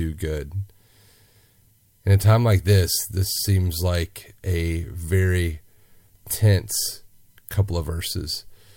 good. In a time like this, this seems like a very tense couple of verses.